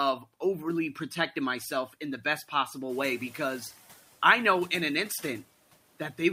of overly protecting myself in the best possible way because I know in an instant that they